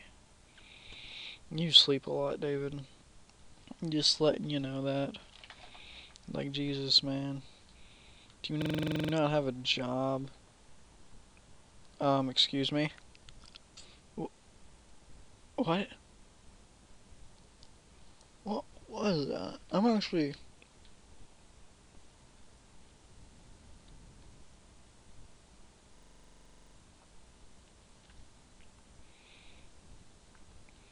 You sleep a lot, David. Just letting you know that. Like Jesus, man. Do you not have a job? Um, excuse me? Wh what? What is that? I'm actually...